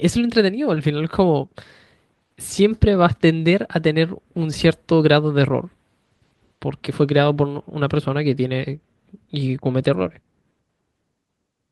es lo entretenido, al final es como siempre vas a tender a tener un cierto grado de error, porque fue creado por una persona que tiene y comete errores.